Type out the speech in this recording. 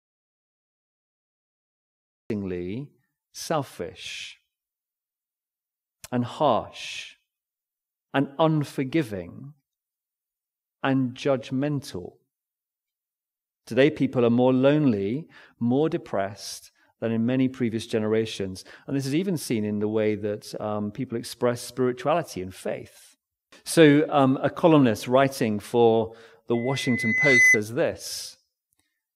increasingly selfish and harsh and unforgiving and judgmental. Today, people are more lonely, more depressed than in many previous generations. And this is even seen in the way that um, people express spirituality and faith. So, um, a columnist writing for the Washington Post says this